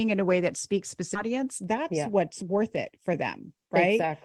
in a way that speaks specifically audience, that's what's worth it for them. Right. Exactly.